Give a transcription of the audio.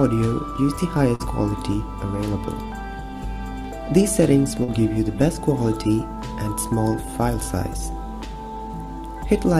audio, use the highest quality available. These settings will give you the best quality and small file size. Hit